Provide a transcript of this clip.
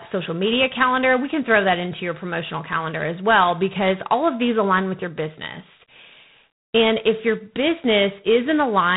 social media calendar, we can throw that into your promotional calendar as well, because all of these align with your business. And if your business isn't aligned